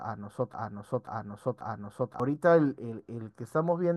ahorita el, el- el que estamos